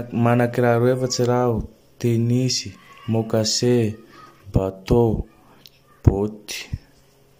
Na-mana kiraro efatsy raho: tenisy, môkase, batô, bôty.